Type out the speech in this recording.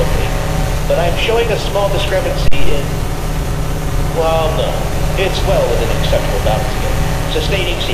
Probably. But I'm showing a small discrepancy in... Well, no. It's well within acceptable bounds here. Sustaining